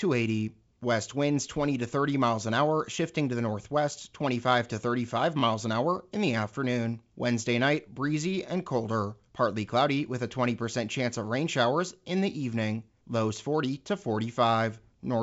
to 80. West winds 20 to 30 miles an hour, shifting to the northwest 25 to 35 miles an hour in the afternoon. Wednesday night, breezy and colder, partly cloudy with a 20% chance of rain showers in the evening. Lows 40 to 45. North